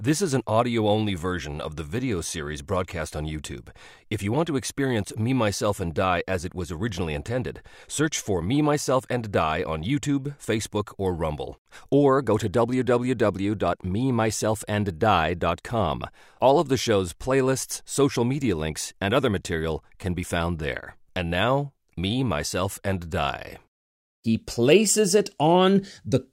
This is an audio only version of the video series broadcast on YouTube. If you want to experience Me, Myself, and Die as it was originally intended, search for Me, Myself, and Die on YouTube, Facebook, or Rumble. Or go to www.memyselfanddie.com. All of the show's playlists, social media links, and other material can be found there. And now, Me, Myself, and Die. He places it on the